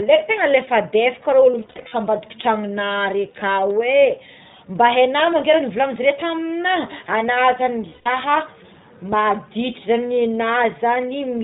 le tegna lefadefaka reo olo mipetraka ambadikana tranona reo aka mba henao moa ingahy raha novolaninjareo taminahy ana zany ngiah zagny ana zagny